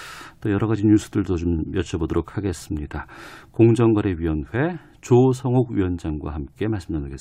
또 여러 가지 뉴스들도 좀 여쭤보도록 하겠습니다. 공정거래위원회 조성욱 위원장과 함께 말씀